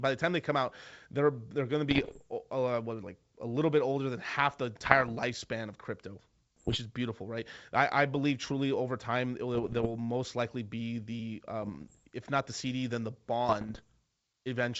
By the time they come out, they're they're going to be uh, uh, what, like a little bit older than half the entire lifespan of crypto, which is beautiful, right? I, I believe truly over time will, there will most likely be the um, if not the CD, then the bond eventually